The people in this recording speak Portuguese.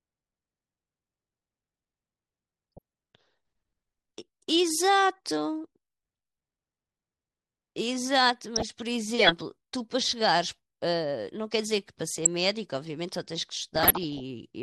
Exato! Exato, mas por exemplo, tu para chegares, eh, não quer dizer que para ser médico, obviamente só tens que estudar e, e